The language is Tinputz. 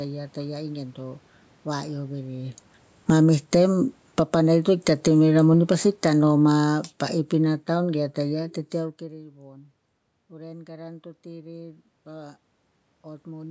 tayiah tayiah i gen to va'eov erer. Mameh tem, papan to hikta te merer a moni pasi hikta no ma pa ep ina taon ge a tayiah i to te akuk erer von. O ren karan to te rer ot moni